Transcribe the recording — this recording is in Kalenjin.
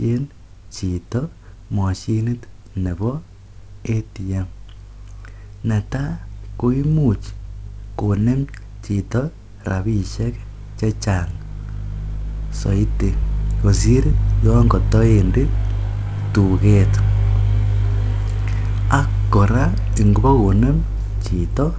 chito moshinit nebo ATM. Netai koimuch konem chito rabisiek chechang' soidi kosir yon kotoendi tuget. Ak kora ingobokonem chito